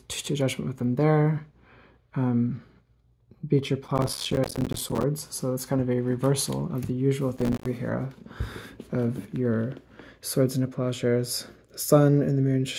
judgment with them there. Um, beat your plowshares into swords. So that's kind of a reversal of the usual theme that we hear of, of your swords into plowshares. The sun and the moon